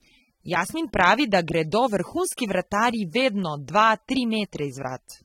Jasmin pravi, da gredo vrhunski vratarji vedno dva, tri metre iz vrat.